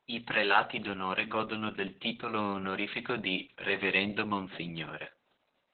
I prelati d'onore godono del titolo onorifico di "Reverendo Monsignore".